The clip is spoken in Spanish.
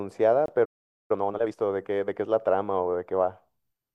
anunciada, pero no, no la he visto. ¿De qué, de qué es la trama o de qué va?